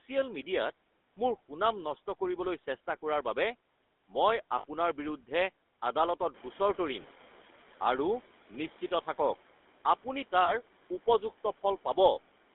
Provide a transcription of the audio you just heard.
social মিডিয়াত মোৰ সুনাম নষ্ট কৰিবলৈ চেষ্টা কৰাৰ বাবে মই আপোনাৰ বিৰুদ্ধে আদালতত গোচৰ তৰিম আৰু নিশ্চিত থাকক আপুনি তাৰ উপযুক্ত ফল পাব